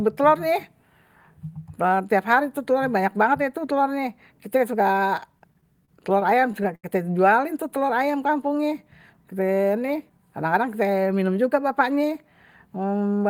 bertelur nih, tiap hari tuh telurnya banyak banget ya. Kite suka telur ayam. Kite jualin tuh telur ayam kampungnya. Kite nih, kadang-kadang kite minum juga bapaknya. Buat